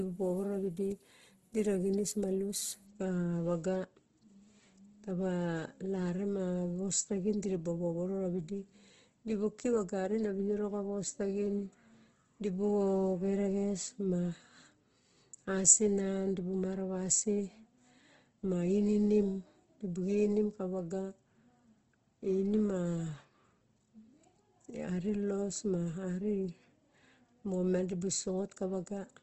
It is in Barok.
bub porvoro ravidi, di rara gienis malus ka viga, tara larim a garime a vidiraba vovoro rawedi di bu kiep o garine a virero moga vosta gine dibu garigas mu, aises rer. Di bumura xioe ma eininim, du bu eininim ku viga eininima rielolos em arie, mogamin di lou sosnot kaiga.